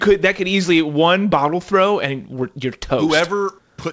could that could easily one bottle throw and you're toast. Whoever put